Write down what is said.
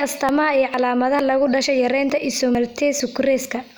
astamaha iyo calaamadaha lagu dhasho yaraanta isomaltase sucraska?